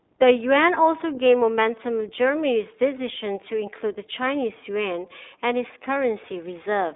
the yuan also gained momentum on Germany's decision to include the Chinese yuan in its currency reserves